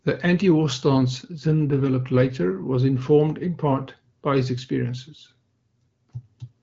The anti-war stance Zinn developed later was informed, in part, by his experiences.